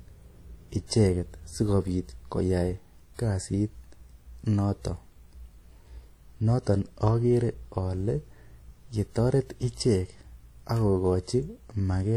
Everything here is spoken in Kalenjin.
icheket sikobit koser icheket noto noton akere ale yetoret ichek akokochin maket